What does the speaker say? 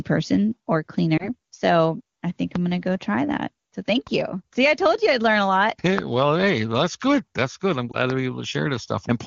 person or cleaner. So I think I'm going to go try that. So thank you. See, I told you I'd learn a lot. Yeah, well, hey, that's good. That's good. I'm glad to be able to share this stuff. And